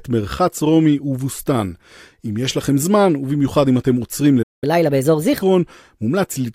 מרחץ רומי ובוסתן. אם יש לכם זמן, ובמיוחד אם אתם עוצרים ללילה באזור זיכרון, מומלץ